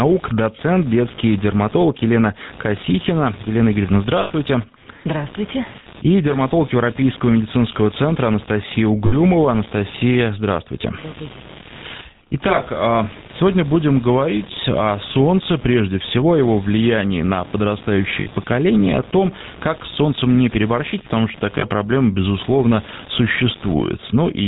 наук, доцент, детский дерматолог Елена Косихина. Елена Игоревна, здравствуйте. Здравствуйте. И дерматолог Европейского медицинского центра Анастасия Угрюмова. Анастасия, здравствуйте. Добрый день. Итак, а, сегодня будем говорить о Солнце, прежде всего, его влиянии на подрастающее поколение, о том, как Солнцем не переборщить, потому что такая проблема, безусловно, существует. Ну и